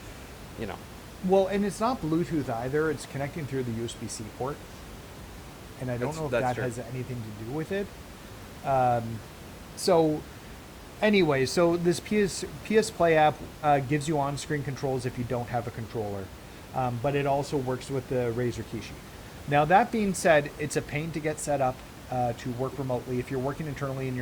you know well, and it's not Bluetooth either. It's connecting through the USB C port. And I don't that's, know if that true. has anything to do with it. Um, so, anyway, so this PS, PS Play app uh, gives you on screen controls if you don't have a controller, um, but it also works with the Razer Kishi. Now, that being said, it's a pain to get set up uh, to work remotely. If you're working internally in your